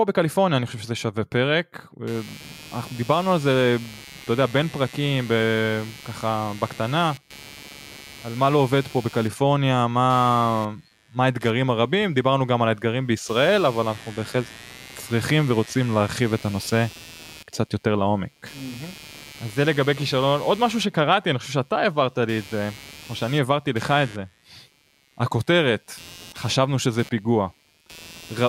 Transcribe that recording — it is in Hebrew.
בקליפורניה אני חושב שזה שווה פרק. אה, אנחנו דיברנו על זה, אתה יודע, בין פרקים, ככה בקטנה, על מה לא עובד פה בקליפורניה, מה... מה האתגרים הרבים, דיברנו גם על האתגרים בישראל, אבל אנחנו בהחלט צריכים ורוצים להרחיב את הנושא קצת יותר לעומק. Mm-hmm. אז זה לגבי כישלון. עוד משהו שקראתי, אני חושב שאתה העברת לי את זה, או שאני העברתי לך את זה. הכותרת, חשבנו שזה פיגוע.